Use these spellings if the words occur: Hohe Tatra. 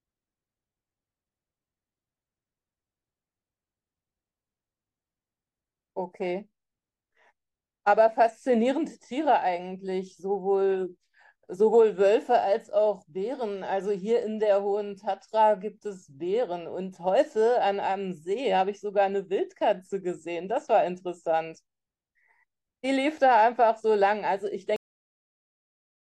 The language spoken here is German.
Okay. Aber faszinierende Tiere eigentlich, sowohl, sowohl Wölfe als auch Bären. Also hier in der Hohen Tatra gibt es Bären. Und heute an einem See habe ich sogar eine Wildkatze gesehen. Das war interessant. Die lief da einfach so lang. Also ich denke, Wildkatze.